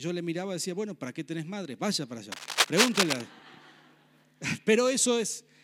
yo le miraba y decía, bueno, ¿para qué tenés madre? Vaya para allá, pregúntela. Pero eso es